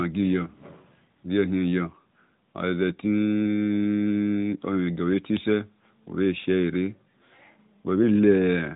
maggi yor urie hien yor oghai zetii ii ogbe mhe gio bhe zeti se ubhe shiele re wel